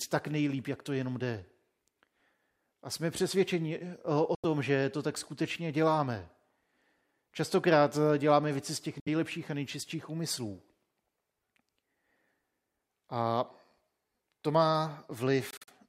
tak nejlíp, jak to jenom jde. A jsme přesvědčeni eh, o tom, že to tak skutečně děláme. Častokrát eh, děláme věci z těch nejlepších a nejčistších úmyslů. A to má vliv